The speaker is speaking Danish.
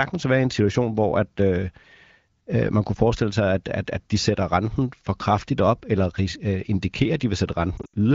sagtens være i en situation, hvor at, øh, øh man kunne forestille sig, at, at, at de sætter renten for kraftigt op, eller øh, indikerer, at de vil sætte renten